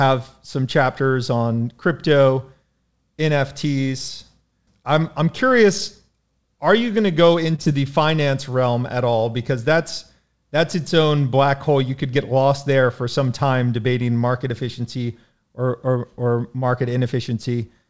have some chapters on crypto, NFTs. I'm I'm curious, are you going to go into the finance realm at all? Because that's that's its own black hole. You could get lost there for some time debating market efficiency or or, or market inefficiency.